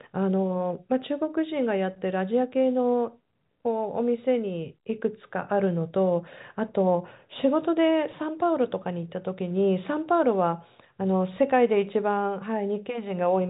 あの、まあ、中国人がやってるアジア系のこうお店にいくつかあるのと、あと仕事でサンパウロとかに行った時に、サンパウロはあの世界で一番、はい、日系人が多い